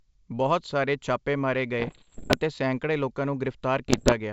ਬਹੁਤ ਸਾਰੇ ਛਾਪੇ ਮਾਰੇ ਗਏ ਅਤੇ ਸੈਂਕੜੇ ਲੋਕਾਂ ਨੂੰ ਗ੍ਰਿਫਤਾਰ ਕੀਤਾ ਗਿਆ।